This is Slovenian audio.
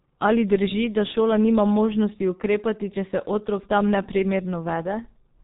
Ali drži, da šola nima možnosti ukrepati, če se otrok tam neprimerno vede?